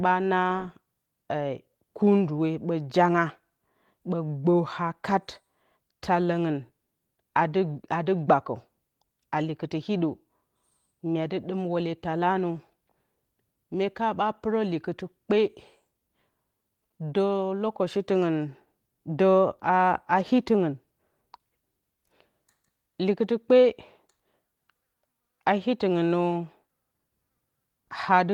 ɓa naa kunduwe ɓǝ janga ɓǝ gbǝ haa kat taalǝngɨm dɨ dɨ gbakǝ likɨtɨ hiɗo myedɨ ɗim whule taala nǝ mye ka ɓa pɨrǝ likɨtɨ kpe dǝ lokocitɨngɨn dǝ itɨngɨn likɨtɨ kpe a itɨngɨn haa li